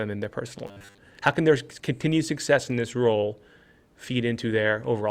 in their personal life. How can their continued success in this role feed into their overall